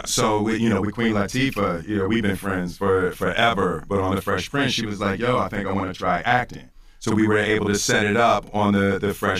so we, you know, with Queen Latifah, you know, we've been friends for forever. But on the Fresh Prince, she was like, "Yo, I think I want to try acting." So we were able to set it up on the the Fresh